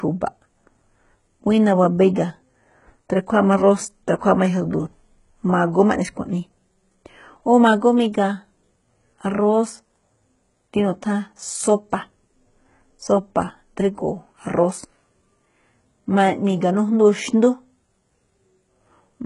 ju̱ba̱ꞌ, buína̱ waba gíga̱, trakhuáa máꞌ arrós, trakhuáa máꞌ yaja tsu̱du̱u̱ ne̱, magoo máꞌ ma̱ꞌne xkuaꞌnii. Ó ma̱goo mi̱ga̱ arrós, nutháa̱n sópa̱, sópa̱ drígo̱o̱ arrós, mi̱ga̱ nújndú xndú,